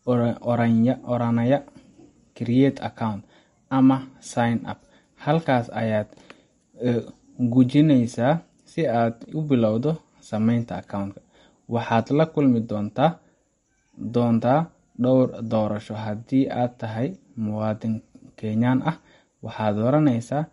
oranaya Create Account ama Sign Up. Halkaas ayaad gujinaysaa si aad u bilowdo samaynta account. Waxaad la kulmi doontaa dhowr doorasho haddii aad tahay muwaadin Kenyan ah, waxaad dooranaysaa